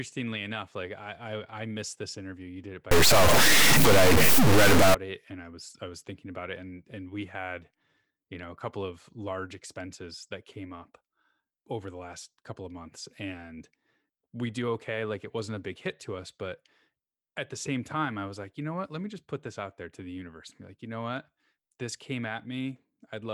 Interestingly enough, like I, I I missed this interview. You did it by yourself, but I read about it and I was I was thinking about it and and we had you know, a couple of large expenses that came up over the last couple of months. And we do okay. Like it wasn't a big hit to us, but at the same time, I was like, you know what? Let me just put this out there to the universe. And be like, you know what? This came at me. I'd love